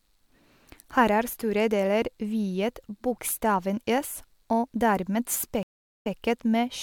Her er store deler viet bokstaven s - og dermed spekket med